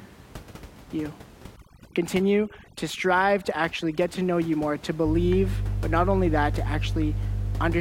you. Continue to strive to actually get to know you more, to believe, but not only that, to actually